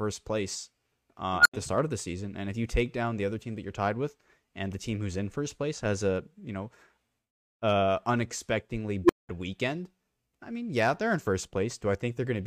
first place uh, the mm-hmm. start of the season, and if you take down the other team that you're tied with and the team who's in first place has a you know uh unexpectedly bad weekend, I mean yeah they're in first place. Do I think they're going to